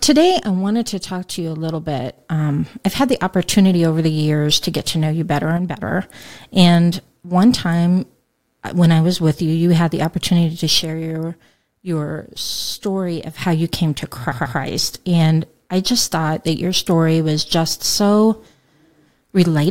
today, I wanted to talk to you a little bit. Um, I've had the opportunity over the years to get to know you better and better. And one time uh, when I was with you, you had the opportunity to share your your story of how you came to Christ, and I just thought that your story was just so